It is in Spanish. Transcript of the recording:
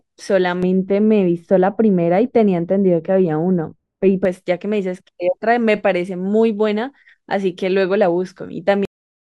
solamente me he visto la primera y tenía entendido que había uno. Y pues ya que me dices que hay otra, me parece muy buena, así que luego la busco. Y también